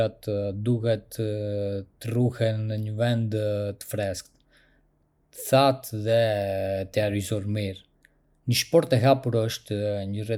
patatet për një kohë të gjatë, mbajini në një vend të freskët, të errët dhe të ajrosur mirë, larg burimeve të dritës dhe